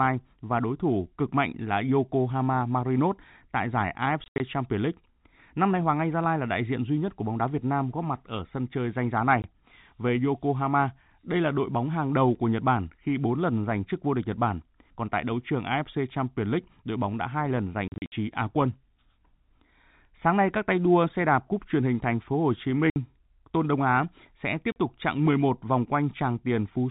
Lai và đối thủ cực mạnh là Yokohama Marinos tại giải AFC Champions League. Năm nay Hoàng Anh Gia Lai là đại diện duy nhất của bóng đá Việt Nam góp mặt ở sân chơi danh giá này. Về Yokohama, đây là đội bóng hàng đầu của Nhật Bản khi 4 lần giành chức vô địch Nhật Bản. Còn tại đấu trường AFC Champions League, đội bóng đã 2 lần giành vị trí Á quân. Sáng nay các tay đua xe đạp cúp truyền hình thành phố Hồ Chí Minh Tôn Đông Á sẽ tiếp tục chặng 11 vòng quanh Tràng Tiền Phú